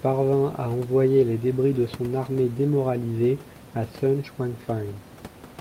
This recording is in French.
parvint à envoyer les débris de son armée démoralisée à Sun Chuanfang.